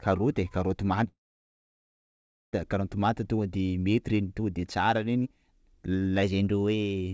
karaoty ai, karaoty manta karaoty manta tonga de mety reny, tonga de tsara reny, lazainy ndreo hoe manatsara